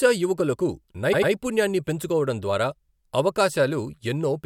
యువకులకు నైపుణ్యాన్ని పెంచుకోవడం ద్వారా అవకాశాలు ఎన్నో